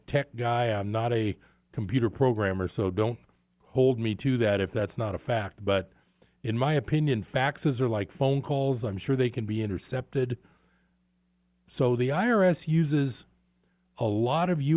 tech guy, I'm not a computer programmer, so don't hold me to that if that's not a fact. But in my opinion, faxes are like phone calls. I'm sure they can be intercepted. So the IRS uses a lot of